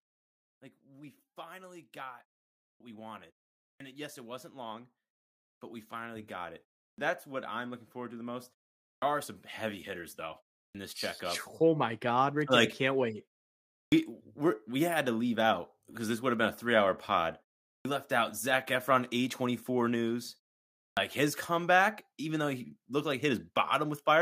Like we finally got what we wanted. And it, yes, it wasn't long, but we finally got it. So that's what I'm looking forward to the most. There are some heavy hitters though in this checkup. Oh my God, Ricky, like, I can't wait. We we we had to leave out because this would have been a three hour pod. We left out Zac Efron, A24 News, like his comeback, even though he looked like hit his bottom with